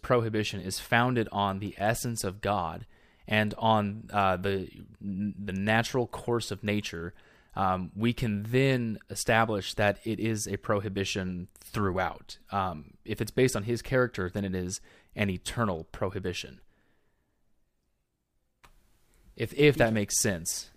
prohibition is founded on the essence of God and on uh, the the natural course of nature, um, we can then establish that it is a prohibition throughout. Um, if it's based on his character, then it is an eternal prohibition. If if that makes sense,